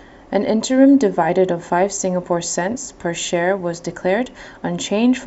an interim dividend of five Singapore cents per share was declared unchanged